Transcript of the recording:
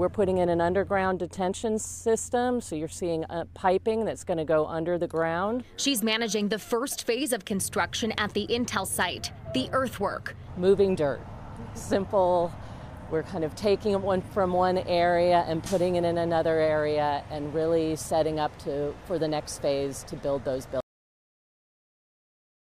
putting in an underground detention system, so you're seeing uh, piping that's going to go under the ground. She's managing the first phase of construction at the Intel site, the earthwork. Moving dirt. Simple we're kind of taking one from one area and putting it in another area and really setting up to for the next phase to build those working